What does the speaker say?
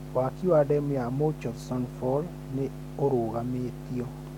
Waki wa demu ya Murchison Falls nĩũrũgamĩtio